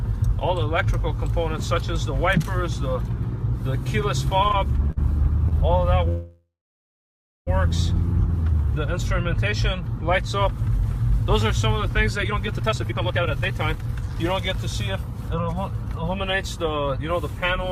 All the electrical components such as the wipers, the, the keyless fob, all that works. The instrumentation lights up. Those are some of the things that you don't get to test if you come look at it at daytime. You don't get to see it. It illuminates the, you know, the panels,